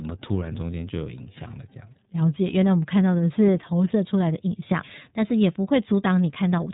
么突然中间就有影像了？这样了解，原来我们看到的是投射出来的影像，但是也不会阻挡你看到舞